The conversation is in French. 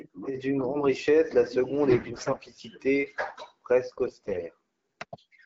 est d'une grande richesse, la seconde est d'une simplicité presque austère.